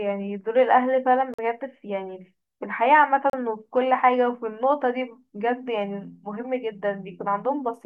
يعني دور الاهل فعلا بجد في يعني في الحياة عامة وفي كل حاجة وفي النقطة دي بجد يعني مهم جدا بيكون عندهم بصيرة